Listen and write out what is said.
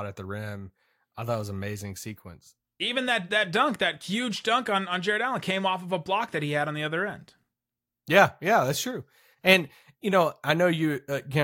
at the rim. I thought it was amazing sequence. Even that that dunk, that huge dunk on, on Jarrett Allen came off of a block that he had on the other end. Yeah, yeah, that's true. And you know, I know you uh, kind